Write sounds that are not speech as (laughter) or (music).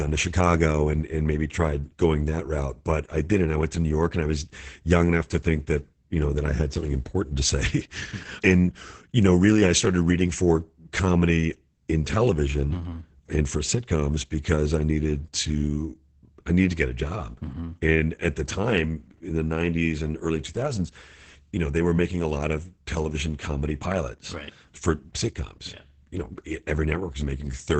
gone to Chicago and, and maybe tried going that route. But I didn't. I went to New York and I was young enough to think that, you know, that I had something important to say. (laughs) and, you know, really I started reading for comedy in television mm-hmm. and for sitcoms because I needed to I needed to get a job. Mm-hmm. And at the time in the nineties and early two thousands, you know, they were making a lot of television comedy pilots right. for sitcoms. Yeah. You know, every network was making 30